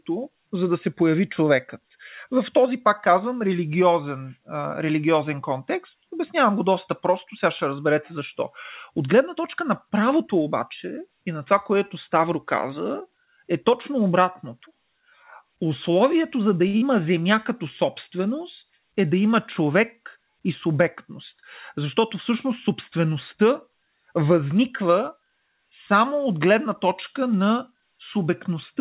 за да се появи човекът. В този, пак казвам, религиозен, а, религиозен контекст. Обяснявам го доста просто, сега ще разберете защо. От гледна точка на правото обаче и на това, което Ставро каза, е точно обратното. Условието за да има земя като собственост е да има човек и субектност. Защото всъщност собствеността възниква само от гледна точка на субектността